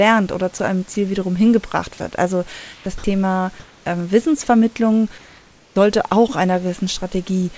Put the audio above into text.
lernt oder zu einem Ziel wiederum hingebracht wird? Also das Thema äh, Wissensvermittlung sollte auch einer gewissen Strategie